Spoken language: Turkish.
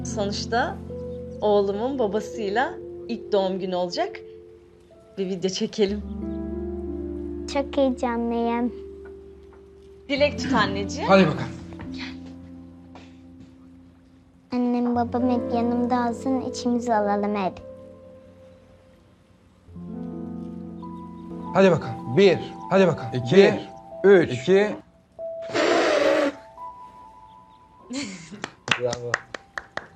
Sonuçta oğlumun babasıyla ilk doğum günü olacak bir video çekelim. Çok heyecanlıyım. Dilek tut anneciğim. Hadi bakalım. Annem babam hep yanımda olsun içimizi alalım hadi. Hadi bakalım. Bir, iki, üç. Bravo.